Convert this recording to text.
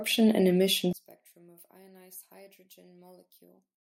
and emission spectrum of ionized hydrogen molecule.